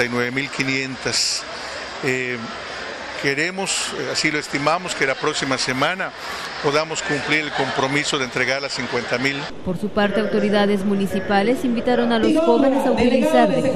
49.500. Eh, Queremos, eh, así lo estimamos, que la próxima semana podamos cumplir el compromiso de entregar las 50 mil. Por su parte, autoridades municipales invitaron a los jóvenes a utilizar de